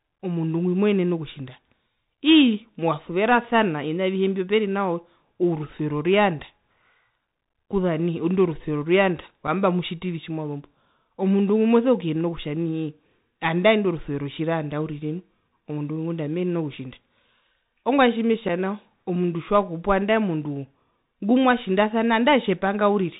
omundu ngwi moenene okutjinda ii mwasuversana ovina avihe mbio peri nawa uriri orusuvero ruyanda kuza nai indo rusuvero ruyanda kwamba amutjitivi tjimwazumbo omundu ngo moso kuyenena kutja nii andae indo rusuvero tjirwaanda uriri omundu ngwi ngunda meenene okutjinda ongwae tjimetja nao omundu tjiwakupwa andae omundu ngumwatjindasana angae otjepanga uriri